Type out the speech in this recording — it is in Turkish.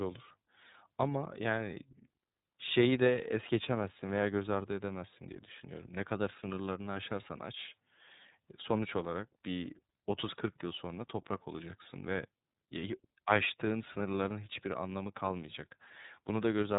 olur. Ama yani şeyi de es geçemezsin veya göz ardı edemezsin diye düşünüyorum. Ne kadar sınırlarını aşarsan aç, sonuç olarak bir 30-40 yıl sonra toprak olacaksın ve y- aştığın sınırların hiçbir anlamı kalmayacak. Bunu da göz